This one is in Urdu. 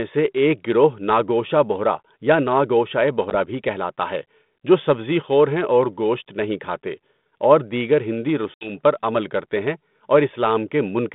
سے ایک گروہ ناگوشہ بوہرہ یا ناگوشئہ بوہرہ بھی کہلاتا ہے جو سبزی خور ہیں اور گوشت نہیں کھاتے اور دیگر ہندی رسوم پر عمل کرتے ہیں اور اسلام کے منکر